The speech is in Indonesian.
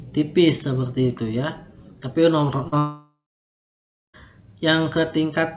tipis seperti itu ya tapi normalnya yang ke tingkat